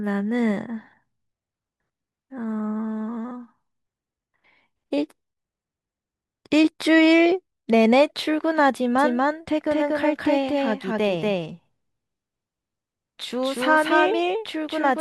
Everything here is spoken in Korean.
나는, 어, 일, 일주일 내내 출근하지만 퇴근은 칼퇴하기 대, 주 3일 출근하지만